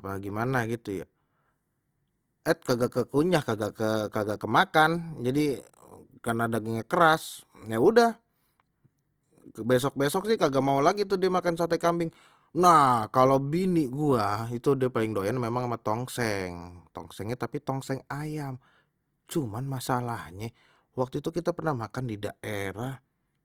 gimana gitu ya et kagak kekunyah kagak kagak ke kagak kemakan jadi karena dagingnya keras ya udah besok-besok sih kagak mau lagi tuh dimakan sate kambing. Nah kalau bini gua itu dia paling doyan memang ama tongseng, tongsengnya tapi tongseng ayam cuman masalahnye waktu itu kita pernah makan di daerah